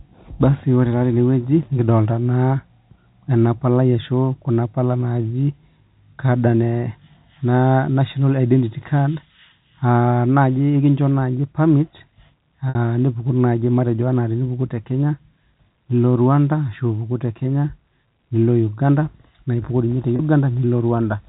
Basi ore taa tenewueji nikidolta naa enapalai ashu kunapala naji national identity card naji ekinjo nai permit enimpamgu tekenya nilo Rwanda ashu ipuku te rwanda nilo Uganda